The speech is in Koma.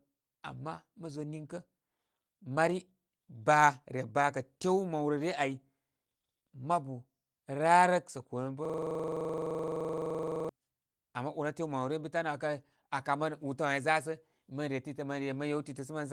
ama, mə zo niŋkə, mari baa re bakə tew maw rə ryə ai mabu rarək sa kome bə Ama unə tew maw rə ryə ən bi tan mə 'wakə aa kamə utəm ai za sə, mə re titə', mə re mən yew titə' sə mə